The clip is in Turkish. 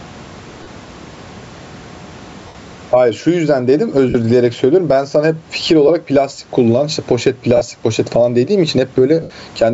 Hayır şu yüzden dedim özür dileyerek söylüyorum. Ben sana hep fikir olarak plastik kullan işte poşet plastik poşet falan dediğim için hep böyle